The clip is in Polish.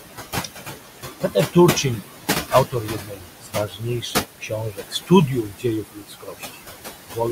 Peter Turchin, autor jednej z ważniejszych książek studiów dziejów ludzkości,